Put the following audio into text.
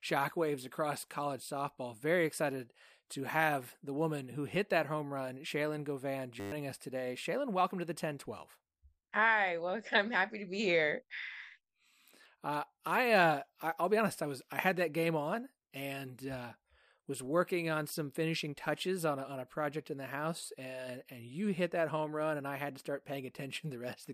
shockwaves across college softball. Very excited to have the woman who hit that home run, Shaylon Govan, joining us today. Shaylon, welcome to the 1012. Hi, welcome. Happy to be here. Uh, I, uh, I'll be honest, I was I had that game on and uh, was working on some finishing touches on a, on a project in the house and and you hit that home run and I had to start paying attention the rest of the